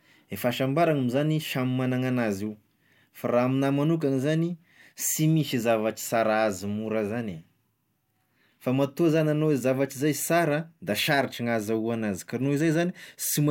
e fahasambarana moa zany, samy magna gn'anazy io, fa raha amignahy manokagny zany, sy misy zavatry sara azo mora zany fa matoa zany anao hoe zavatry zay sara da sarotry gn'ahazaho an'azy ka noho izay zany sy